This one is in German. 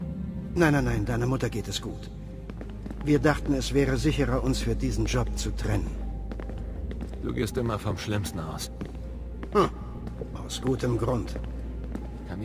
Nein, nein, nein, deiner Mutter geht es gut. Wir dachten, es wäre sicherer, uns für diesen Job zu trennen. Du gehst immer vom Schlimmsten aus. Hm. Aus gutem Grund. Kann